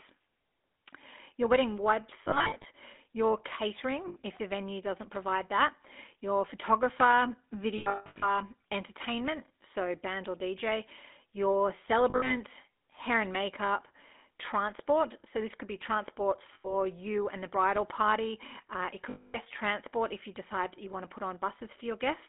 Your wedding website, your catering, if the venue doesn't provide that, your photographer, videographer, entertainment, so band or DJ, your celebrant, hair and makeup, transport. So, this could be transport for you and the bridal party. Uh, it could guest transport if you decide that you want to put on buses for your guests.